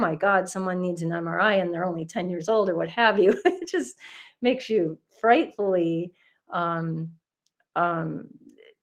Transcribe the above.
my god, someone needs an MRI and they're only ten years old or what have you, it just makes you frightfully. Um, um,